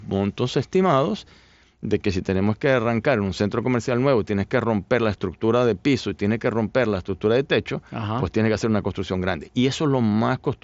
montos estimados de que si tenemos que arrancar un centro comercial nuevo, tienes que romper la estructura de piso y tienes que romper la estructura de techo, pues tienes que hacer una construcción grande. Y eso es lo más